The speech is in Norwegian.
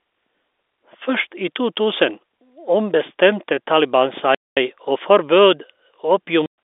Først i 2000 ombestemte Taliban seg, og forbød